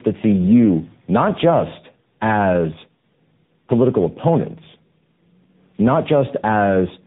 that see you not just as political opponents, not just as